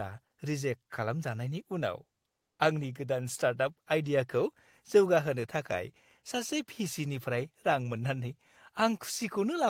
reject खालामजानायनि उनाव आंनि गोदान स्टार्टआप आइडियाखौ जौगाहोनो थाखाय सासे भि.सि.निफ्राय रां मोन्नानै आं खुसिखौनो